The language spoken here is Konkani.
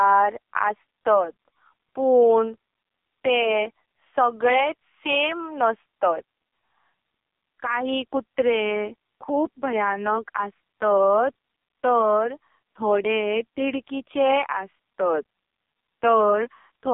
अस्तत, पण ते सगलेट सेम नसतात। काही कुत्रे खूप भयाणक अस्तत आनी तिडकिचे अस्तत तार